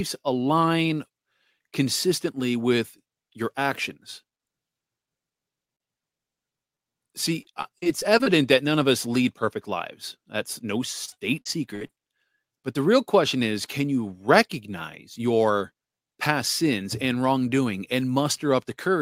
align consistently with your actions? See, uh, it's evident that none of us lead perfect lives. That's no state secret. But the real question is can you recognize your past sins and wrongdoing and muster up the courage